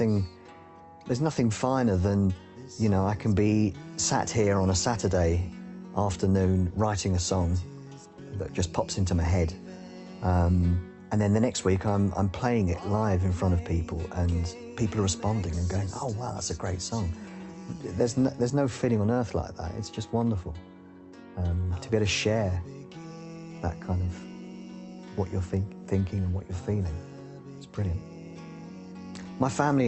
nothing, there's nothing finer than, you know, I can be sat here on a Saturday afternoon writing a song that just pops into my head. Um, and then the next week, I'm, I'm playing it live in front of people, and people are responding and going, Oh, wow, that's a great song. There's no, there's no feeling on earth like that. It's just wonderful um, to be able to share that kind of what you're think, thinking and what you're feeling. It's brilliant. My family